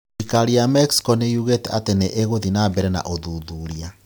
Thirikari ya Mexico nĩ yugĩte atĩ nĩ ĩgũthiĩ na mbere na ũthuthuria